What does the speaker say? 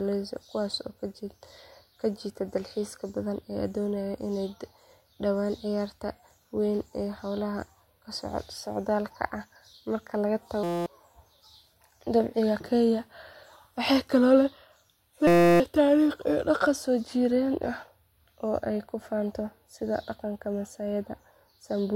amboseli kuwaas oo soo jiita dalxiisayaal badan oo doonaya inay daawadaan ciyaarta weyn ee xoolaha socdaalka ah marka laga tago dabiiciga kenya waxay kaloo leedahay taariikh iyo dhaqan soo jireen ah oo ay ku faanto sida dhaqanka masaaiyada samburu